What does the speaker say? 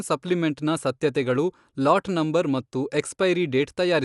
supplement ನ ಸತ್ಯತೆಗಳು lot number ಮತ್ತು ಎಕ್ಸ್ ಪೈರೀ ಡೇಟ್